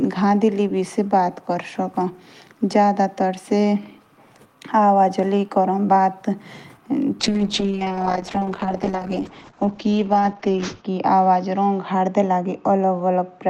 चुई चुई आवाज रो